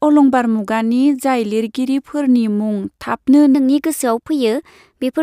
अलंबार मुगानि जाय लिरगिरी फर्नी मुंग थाबनो नोंनि गोसोआव फैयो बेफोरनि